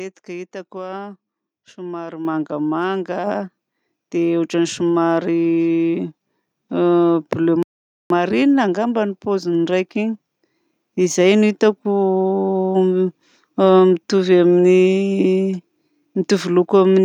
Matetika hitako a somary mangamanga dia ohatran'ny somary bleu marine ngamba ny paozin'ny raika igny. Dia izy no hitako mitovy amin'ny mitovy loko